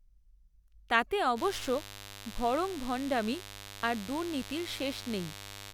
তাতে অবশ্য ভড়ংভণ্ডামি আর দুর্নীতির শেষ নেই